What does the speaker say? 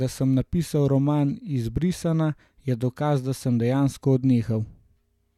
da sem napisal roman Izbrisana, je dokaz, da sem dejansko odnehal.